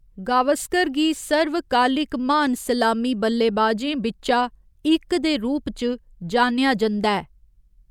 गावस्कर गी सर्वकालिक महान सलामी बल्लेबाजें बिच्चा इक दे रूप च जानेआ जंदा ऐ।